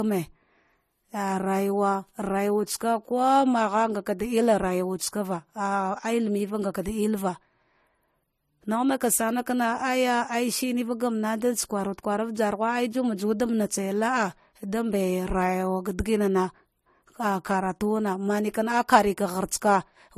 gane ah rayuwa rayuwa tsaka laimagha naka da ilmarayuwa tsava ilimeva ngaka da ulva nar ghana sana kana aja el shir gamana dasai ujar nughu, ie juma juwa dan daa danbe rayuwa ga dagina ah karatuwona mane ka na'a karkagha tska